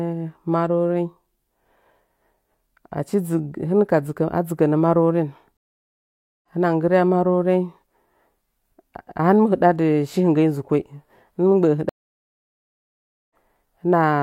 maro reng “achi dzɨg – hɨna ka dzig – adzɨkənə maroren”, hɨna nggirya muroreng ahɨn mɨ haɗa dɨshi hinggəi zɨkoi hɨnɨmt gbə’ə hɨnimt gbə’ə hiɗadɨ htnəa